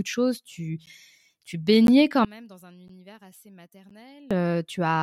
de choses. Tu tu baignais quand même dans un univers assez maternel, euh, tu as